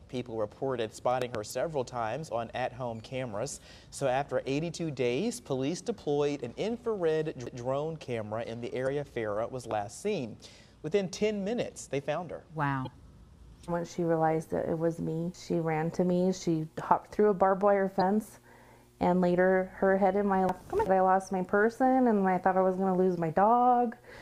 People reported spotting her several times on at-home cameras. So after 82 days, police deployed an infrared drone camera in the area Farah was last seen. Within 10 minutes, they found her. Wow. Once she realized that it was me, she ran to me. She hopped through a barbed wire fence and later her head in my lap. I lost my person and I thought I was going to lose my dog,